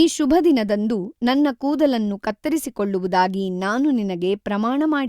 ಶುಭ ದಿನದಂದು ನನ್ನ ಕೂದಲನ್ನು ಕತ್ತರಿಸಿಕೊಳ್ಳುವುದಾಗಿ ನಾನು ನಿನಗೆ ಪ್ರಮಾಣ